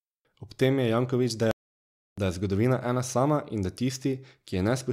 Ob tem je Janković dejal, da je zgodovina ena sama in da tisti, ki je ne